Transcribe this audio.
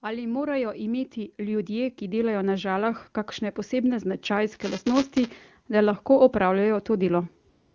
Ali morajo imeti ljudje, ki delajo na Žalah, kakšne posebne značajske lastnosti, da lahko opravljajo to delo?